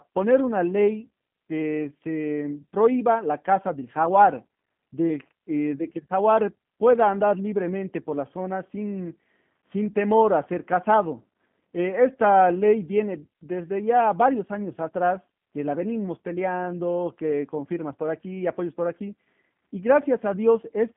poner una ley que se prohíba la caza del jaguar, del, eh, de que el jaguar pueda andar libremente por la zona sin, sin temor a ser cazado. Eh, esta ley viene desde ya varios años atrás, que la venimos peleando, que con firmas por aquí, apoyos por aquí, y gracias a Dios este